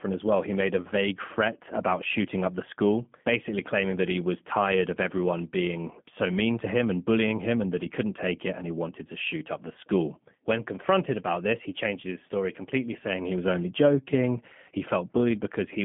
as well, he made a vague threat about shooting up the school, basically claiming that he was tired of everyone being so mean to him and bullying him and that he couldn't take it and he wanted to shoot up the school. When confronted about this, he changed his story completely, saying he was only joking. He felt bullied because he